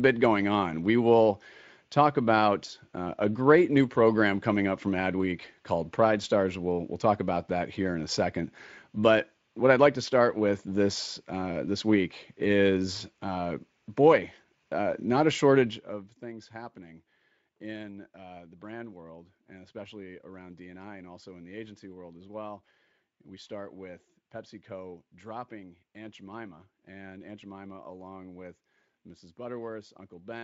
bit going on. We will talk about uh, a great new program coming up from Adweek called Pride Stars. We'll, we'll talk about that here in a second. But what I'd like to start with this, uh, this week is uh, boy, uh, not a shortage of things happening in uh, the brand world, and especially around DNI, and also in the agency world as well. We start with PepsiCo dropping Aunt Jemima, and Aunt Jemima, along with Mrs. Butterworth's, Uncle